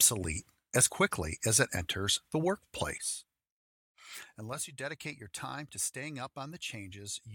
obsolete as quickly as it enters the workplace. Unless you dedicate your time to staying up on the changes,